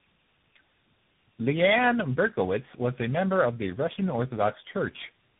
Liane Berkowitz was a member of the Russian Orthodox Church.